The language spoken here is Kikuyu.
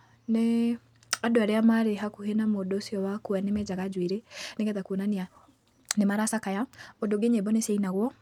nĩ, andũ arĩa marĩ hakũhĩ na mũndũ ũcio wakũa, nĩmenjaga njũĩrĩ, nĩgetha kũonania nĩmaracakaya. Ũndũ ũngĩ nyĩmbo nĩcianagwo